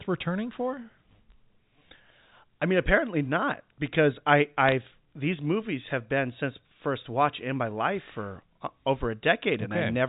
returning for? I mean, apparently not because I I've these movies have been since first watch in my life for uh, over a decade, and I